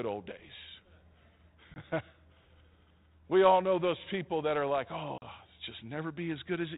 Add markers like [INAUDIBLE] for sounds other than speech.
old days? [LAUGHS] we all know those people that are like, oh, it's just never be as good as it